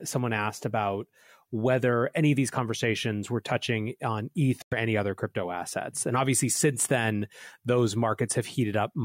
someone asked about whether any of these conversations were touching on ETH any other crypto assets. And obviously, since then, those markets have heated up